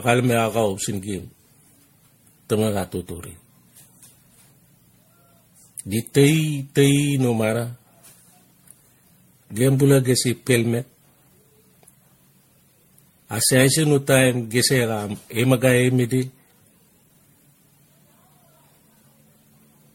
xalame axau siin gem. taman xaa totore. Di ta ee-ta ee no mara. gem se pelmet ase aisa no time ge se xaa emagae mi di